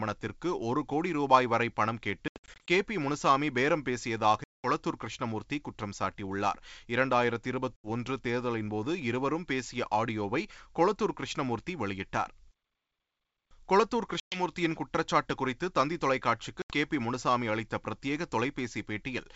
நியமனத்திற்கு ஒரு கோடி ரூபாய் வரை பணம் கேட்டு கே பி முனுசாமி பேரம் பேசியதாக கொளத்தூர் கிருஷ்ணமூர்த்தி குற்றம் சாட்டியுள்ளார் இரண்டாயிரத்தி இருபத்தி ஒன்று தேர்தலின் போது இருவரும் பேசிய ஆடியோவை கொளத்தூர் கிருஷ்ணமூர்த்தி வெளியிட்டார் கொளத்தூர் கிருஷ்ணமூர்த்தியின் குற்றச்சாட்டு குறித்து தந்தி தொலைக்காட்சிக்கு கே பி முனுசாமி அளித்த பிரத்யேக தொலைபேசி பேட்டியில்